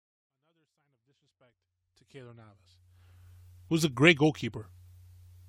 Another sign of disrespect to Keylor Navas was a great goalkeeper.